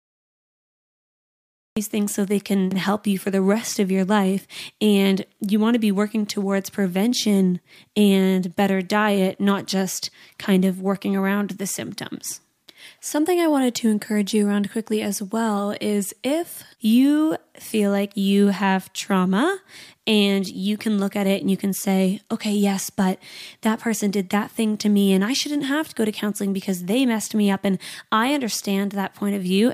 these things so they can help you for the rest of your life. And you want to be working towards prevention and better diet, not just kind of working around the symptoms. Something I wanted to encourage you around quickly as well is if you feel like you have trauma and you can look at it and you can say, okay, yes, but that person did that thing to me and I shouldn't have to go to counseling because they messed me up. And I understand that point of view